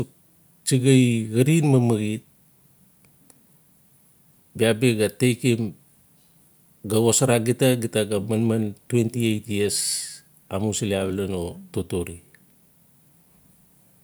tsigai xarin mamatet. Bia bi ga takeim, ga xosara gita, gita ga manman twenty eight years amusili amusili abala no totore.